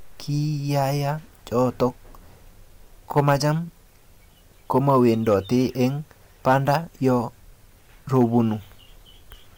kiyayaa choto komacham komawendote eng banda yoo robanu